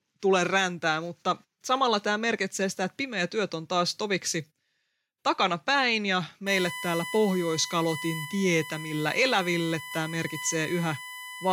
tule räntää, mutta samalla tämä merkitsee sitä, että pimeä työt on taas toviksi takana päin ja meille täällä Pohjoiskalotin tietämillä eläville tämä merkitsee yhä